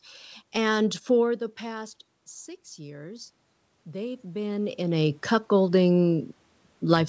And for the past six years, they've been in a cuckolding